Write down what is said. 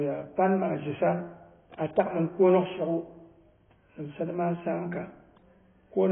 pan maa zhisa atakmin kwonok shokgwu nimsa nima saamka. Koni